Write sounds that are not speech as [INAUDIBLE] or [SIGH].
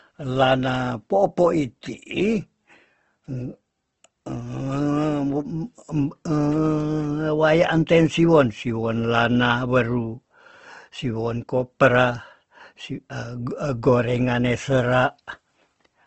Lana po'po iti ih [HESITATION] waya anten siwon, siwon lana weru, siwon kopra, [HESITATION] gorengane sera,